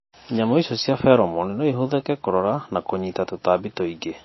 Nyamũ icio cia feromone no ihũthĩke kũrora na kũnyiita tũtambi tũingĩ.